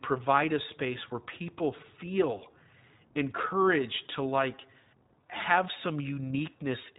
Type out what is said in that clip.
provide a space where people feel encouraged to like have some uniqueness